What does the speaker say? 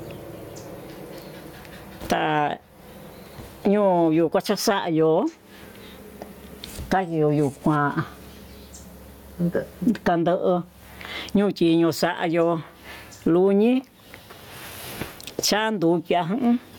ta'a ño'o yuu kua xa'a xayo'ó tayuu yuu kuan, kando'ó ñuu chiñu xayuu luñi, chandukia